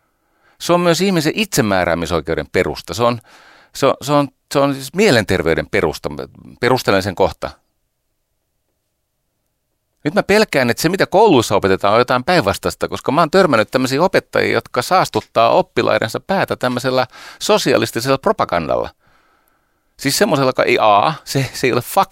se on myös ihmisen itsemääräämisoikeuden perusta. Se on, se on, se on, se on siis mielenterveyden perusta. Perustelen sen kohta. Nyt mä pelkään, että se mitä kouluissa opetetaan on jotain päinvastaista, koska mä oon törmännyt tämmöisiä opettajia, jotka saastuttaa oppilaidensa päätä tämmöisellä sosialistisella propagandalla. Siis semmoisella, joka ei A, se, se ei ole